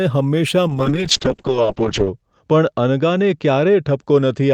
હંમેશા મને જ ઠપકો આપો છો, પણ અનગાને ક્યારેય ઠપકો નથી